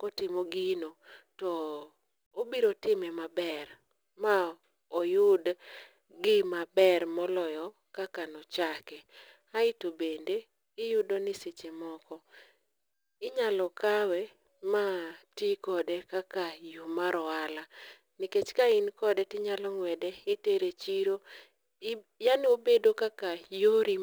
otimo gino, to obiro time maber ma oyud gimaber moloyo kaka nochake, aeto bende iyudo ni seche moko inyalo kawe ma ti kode kaka yo mar ohala, ikech ka in kode tinyalo ng'wede itere e chiro, yaani obedo kaka yori